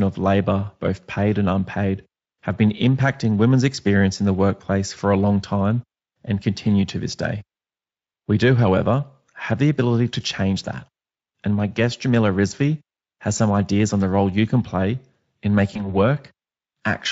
of labour, both paid and unpaid, have been impacting women's experience in the workplace for a long time and continue to this day. We do, however, have the ability to change that. And my guest Jamila Rizvi has some ideas on the role you can play in making work actually